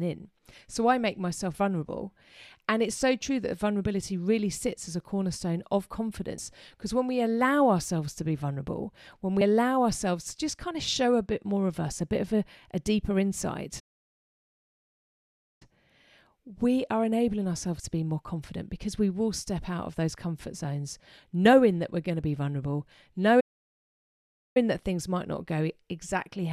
in. So I make myself vulnerable. And it's so true that vulnerability really sits as a cornerstone of confidence because when we allow ourselves to be vulnerable, when we allow ourselves to just kind of show a bit more of us, a bit of a, a deeper insight, we are enabling ourselves to be more confident because we will step out of those comfort zones, knowing that we're going to be vulnerable, knowing that things might not go exactly